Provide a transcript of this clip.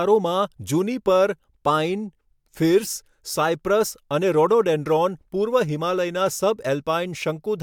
વિસ્તારોમાં juniper, pine, firs, cypress અને rhododendron પૂર્વ હિમાલયના સબએલ્પાઇન શંકુધારી